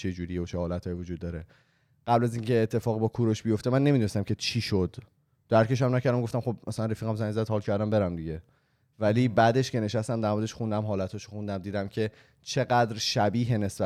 چه جوریه و چه حالتهایی وجود داره قبل از اینکه اتفاق با کوروش بیفته من نمیدونستم که چی شد درکش هم نکردم گفتم خب مثلا رفیقم زنگ زد حال کردم برم دیگه ولی بعدش که نشستم در موردش خوندم حالتش خوندم دیدم که چقدر شبیه نسبت